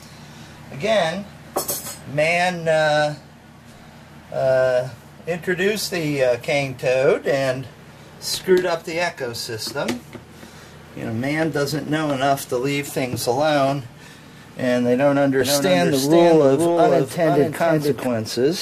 again man uh, uh, introduced the uh, cane toad and screwed up the ecosystem. You know, man doesn't know enough to leave things alone and they don't understand the rule of unintended consequences